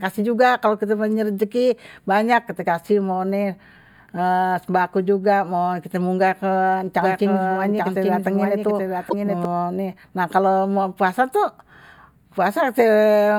kasih juga. kalo kite punya rejeki banyak kalo kite mao sembako jugam mao kite munggah ke encang encing semuanya kita datangin tuh, nah kalau mau puasa tuh puasa